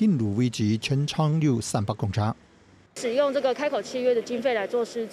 兴路位置，全长有三百公尺。使用这个开口契约的经费来做施